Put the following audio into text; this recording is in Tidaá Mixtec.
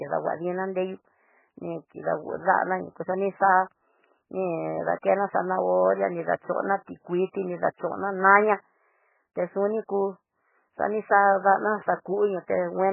nanguadina nreyu nikidada no kuyi xa'á ni dakena zanahoria ni dachona tikuiti ni dachona naña nixuni kú xanixa ndana xakuño te nguena